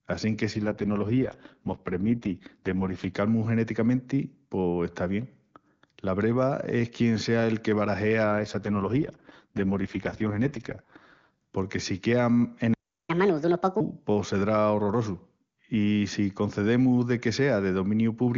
assinque si la tenología mos premiti de morifical-mus genéticamenti pos está bien. La breva es quién sea el que barajea essa tenología de morificación genética, porque si quea enas manus dunus pocus pos sedrá orrorosu i si concedemus de que sea de dominiu